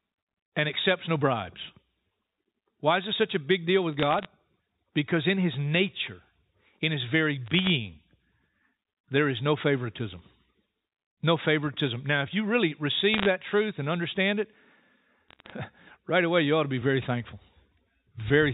and accepts no bribes. Why is this such a big deal with God? Because in his nature, in his very being, there is no favoritism. No favoritism. Now, if you really receive that truth and understand it, right away you ought to be very thankful. Very